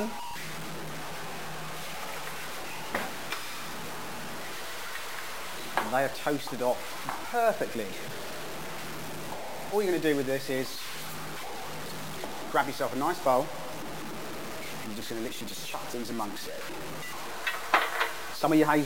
And they have toasted off perfectly. All you're going to do with this is grab yourself a nice bowl and you're just going to literally just chuck these amongst it. Some of your